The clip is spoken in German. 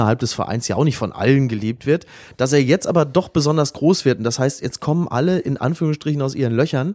des Vereins ja auch nicht von allen geliebt wird, dass er jetzt aber doch besonders groß wird. Und das heißt, jetzt kommen alle in Anführungsstrichen aus ihren Löchern